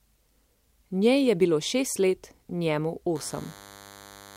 Njej je bilo šest let, njemu osem.